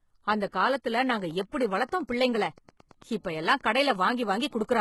அந்த காலத்துல நாங்க எப்படி வளர்த்தோம் பிள்ளைங்கள? இப்ப எல்லாம் கடைல வாங்கி வாங்கி கொடுக்கறாங்க.